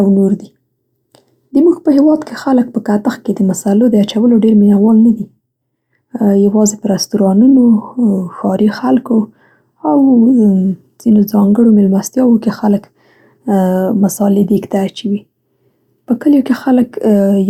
او نور دي. د موږ په هېواد کې خلک په کتخ کې د مصالو د اچولو ډېر مينه وال نه دي، یوازې په رستورانونو، ښارونو او مېلمستيا وو کې خلک مصالې دېګ ته اچوي. په کلیو کې خلک